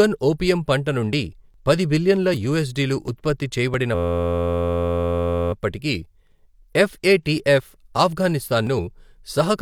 opium పంట నుండి పది బిలియన్ల యూఎస్డి లు ఉత్పత్తి చేయబడినప్పటికీ, ఎఫ్ ఏ టి ఎఫ్ ఆఫ్ఘనిస్తాన్ను